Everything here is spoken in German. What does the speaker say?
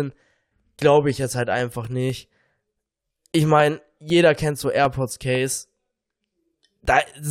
Glaube ich jetzt halt einfach nicht. Ich meine, jeder kennt so AirPods Case. Da